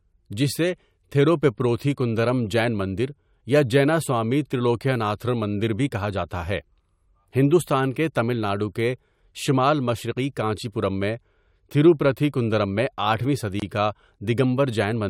جسے تھیروپپروتھی کندرم جین مندر یا جیناسوامی ترلوکیہ ناتھر مندر بھی کہا جاتا ہے، ہندوستان کے تمل ناڈو کے شمال مشرقی کانچی پورم میں، تھروپرتھی کندرم میں آٹھویں صدی کا دگمبر جین